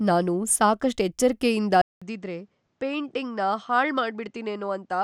ನಾನು ಸಾಕಷ್ಟ್ ಎಚ್ಚರ್ಕೆಯಿಂದ ಇರ್ದಿದ್ರೆ ಪೇಂಟಿಂಗ್‌ನ ಹಾಳ್‌ ಮಾಡ್ಬಿಡ್ತಿನೇನೋ ಅಂತ